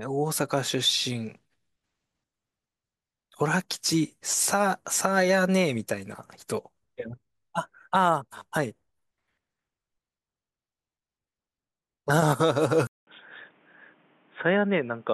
ー、大阪出身、オラ吉、さ、さやねみたいな人。あ、ああ、はい。さやね、なん